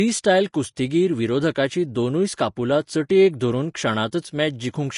freestyle कुस्तीगीर विरोधकाची दोनूय स्कापुला चटयेक धरून क्षणांतच मॅच जिखूंक